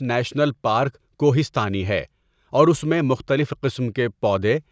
national park کوہِسْتانی ہے اور اس میں مختلف قسم کے پودے،